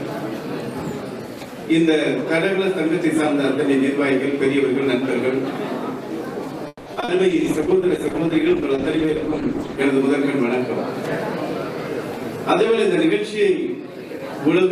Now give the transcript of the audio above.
இந்த கடவுள சங்கத்தை சார்ந்த அத்தனை நிர்வாகிகள் பெரியவர்கள் நண்பர்கள் அருமை சகோதர சகோதரிகள் உங்கள் அத்தனை பேருக்கும் எனது முதற்கண் வணக்கம் அதேபோல இந்த நிகழ்ச்சியை